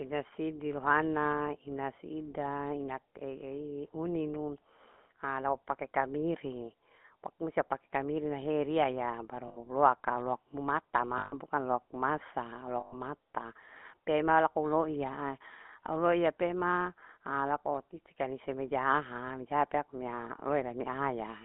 sidi lohana. ina sida. ina ei uninu ha lau pake kemiri. pokoknya musti au pake kemiri he riaya baru au loa ka. au loa mumata ma bukan loa ku masa au loa kumata pe ima laku loiya au loiya pe ma ha laku au titika nise mejahaha, meja ma.